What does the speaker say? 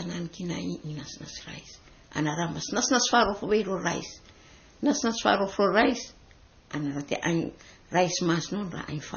sanan kinai iny nasnas rais ana ra mas farof ovei ror rais, nasnas faarof ror rais ana ra te ainy rais mas non ra ainy